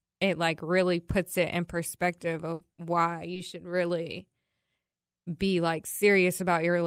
it like really puts it in perspective of why you should really be like serious about your